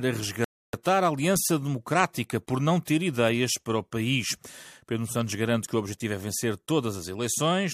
para resgatar a Aliança Democrática por não ter ideias para o país. Pedro Santos garante que o objetivo é vencer todas as eleições.